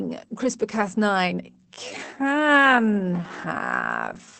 CRISPR Cas9 can have